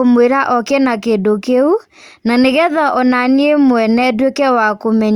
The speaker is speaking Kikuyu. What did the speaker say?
kũmũĩra oke na kĩndũ kĩu, na nĩgetha ona niĩ mwene nduĩke wa kũmenya,